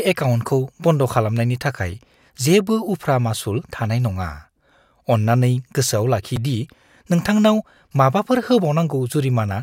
एकाउन्टखौ बन्द खालामनायनि थाखाय जेबो उफ्रा मासुल थानाय नङा। अन्नानै गोसोआव लाखि दि नोंथांनाव माबाफोर होबावनांगौ जुरिमाना